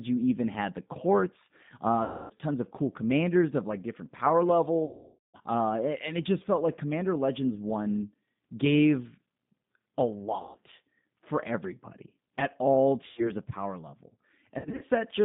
you even had the courts uh, tons of cool commanders of like different power levels uh, and it just felt like commander legends 1 gave a lot for everybody at all tiers of power level and this set